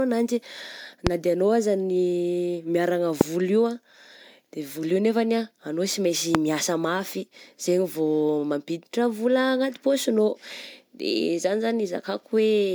ananjy, na dia anao aza ny miharagna vola io de vola io nefagny ah anao sy mainsy miasa mafy zegny vô mampiditra vola anaty pôsinao, de zany zany hizakako hoe